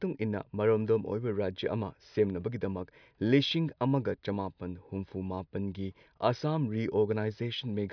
ꯏꯟꯅ ꯃꯔꯣꯝꯗꯣꯝ ꯑꯣꯏꯕ ꯔꯥꯖ꯭ꯌ ꯑꯃ ꯁꯦꯝꯅꯕꯒꯤꯗꯃꯛ ꯂꯤꯁꯤꯡ ꯑꯃꯒ ꯆꯃꯥꯄꯟ ꯍꯨꯝꯐꯨ ꯃꯥꯄꯟꯒꯤ ꯑꯁꯥꯝ ꯔꯤꯑꯣꯔꯒꯅꯥꯏꯖꯦꯁꯟ